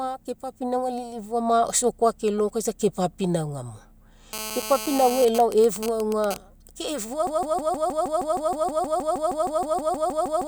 ma kepapinauga lilifu ma isa oko akelogo kai isa kepapinauga mo, kepapinauga elao efua auga, ke efua epau